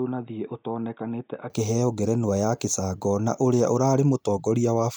ndũnathie ũtonĩkanĩte akĩheo ngerenwa ya gĩcangona ũrĩa ũrarĩ mũtongoria wa